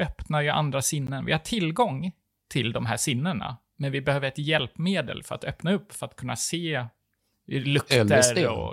öppnar ju andra sinnen. Vi har tillgång till de här sinnena. Men vi behöver ett hjälpmedel för att öppna upp, för att kunna se lukter LSD. och